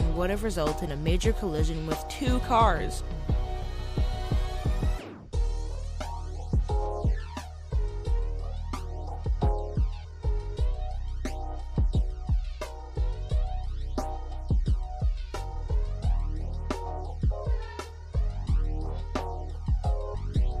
would have resulted in a major collision with two cars.